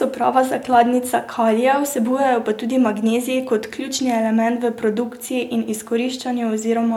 so prava zakladnica kalija, vsebujejo pa tudi magnezij kot ključni element v produkciji in izkoriščanju oziroma